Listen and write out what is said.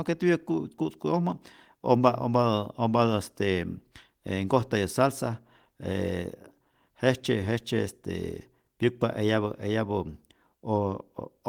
aunque tipya ku' ku'tku'ojmä ompa ompatä ompatä este e nkojtayä salsa ee jejtzye jejtzye este pyäkpa eyapä eyapäp o o